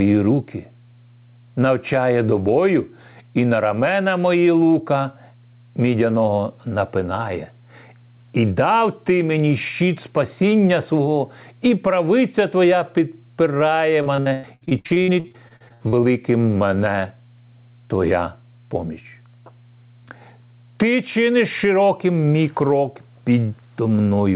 Мої руки навчає до бою, і на рамена мої лука мідяного напинає. І дав ти мені щит спасіння свого, і правиця твоя підпирає мене і чинить великим мене твоя поміч. Ти чиниш широким мій крок підо мною,